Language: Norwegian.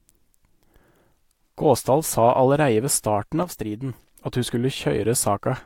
Gåsdal sa allereie ved starten av striden at ho skulle køyre saka